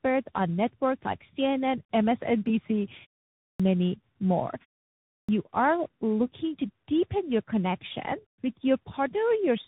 on networks like CNN, MSNBC, many more. you are looking to deepen your connection with your partner or